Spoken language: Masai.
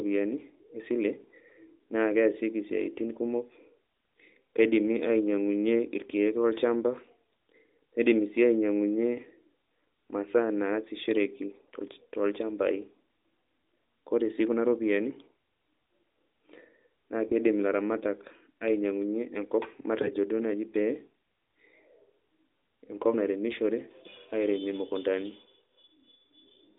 ropiyiani e sile naa kesieki siatin kumok keidimi ainyang'unye irkeek lolchamba, neidimi sii ainy'ang'unye masaa nasishoreki tolchambai. kore sii kuna ropiyiani naa keidim ilaramatak ainy'ang'unye enkop matejo duo naaji pee enkop nairemishore airemie imukuntani.